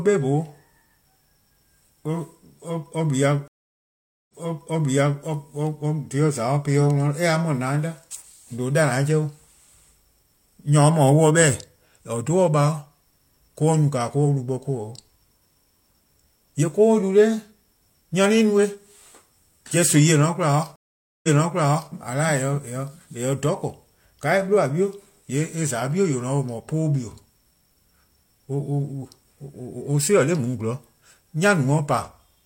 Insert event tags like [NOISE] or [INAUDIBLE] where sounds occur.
'be 'noror', [HESITATION] dhih or :za-' or po-ih 'de or 'worn de, dhih :on :za-a eh :se 'mor on se 'da 'o :an 'da an 'jeh 'o. Nyor :or :ne or se-a 'beh-dih :or 'dhu or :baa or-: 'o or no-a or elu 'de bo deh :dao. :yee' 'koko'-du 'da, nyor-a no-eh. Pobo: nimi-eh :eh :ne-a 'de 'kwla :a 'da eh :dhororn' korn ya, eh 'blu-a 'bie' :yee' eh 'de :yor :on :ne 'o :or no-a 'puh 'bie': [HESITATION] or 'si 'zorn 'de 'for :dao' bo. :mor 'nyanu pa, '